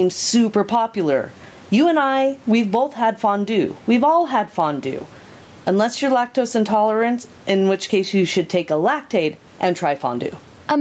super popular. You and I, we've both had fondue. We've all had fondue. Unless you're lactose intolerant, in which case you should take a Lactaid and try fondue.